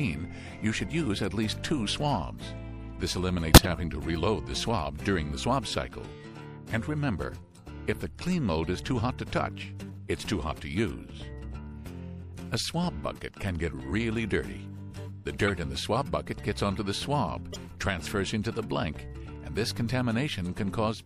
machine, you should use at least two swabs. This eliminates having to reload the swab during the swab cycle. And remember, if the Kleenmold is too hot to touch, it's too hot to use. A swab bucket can get really dirty. The dirt in the swab bucket gets onto the swab, transfers into the blank, and this contamination can cause